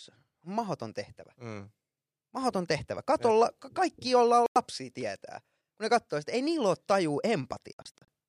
Mahoton tehtävä. Mm. Mahoton tehtävä. Katolla, ka- kaikki, joilla on lapsi tietää. Kun ne katsoo, että ei niillä ole taju empatiasta.